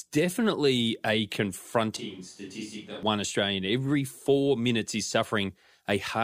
definitely a confronting statistic that one Australian every four minutes is suffering a heart